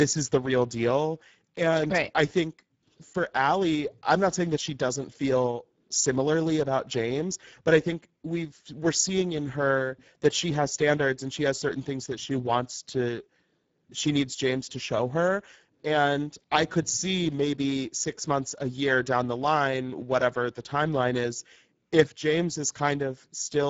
this is the real deal. And right. I think for Allie, I'm not saying that she doesn't feel similarly about James, but I think we've we're seeing in her that she has standards and she has certain things that she wants to she needs James to show her. And I could see maybe six months, a year down the line, whatever the timeline is, if James is kind of still